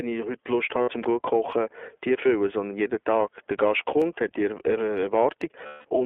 ich heute Lust habe zum gut kochen, die erfüllen, sondern jeden Tag der Gast kommt, hat die Erwartung